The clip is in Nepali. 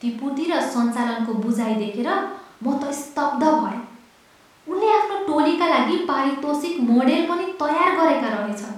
क्षतिपूर्ति र सञ्चालनको बुझाइ देखेर म त स्तब्ध भएँ। उनले आफ्नो टोलीका लागि पारितोषिक मोडेल पनि तयार गरेका रहेछन्।